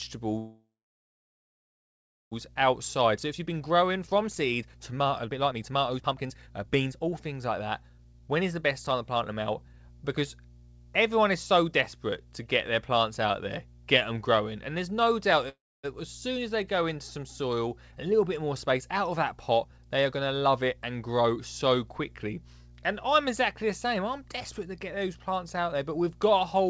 vegetables outside? So if you've been growing from seed, tomato, a bit like me, tomatoes, pumpkins, uh, beans, all things like that, when is the best time to plant them out? Because everyone is so desperate to get their plants out there. Get them growing, and there's no doubt that as soon as they go into some soil, a little bit more space out of that pot, they are going to love it and grow so quickly. And I'm exactly the same. I'm desperate to get those plants out there, but we've got to hold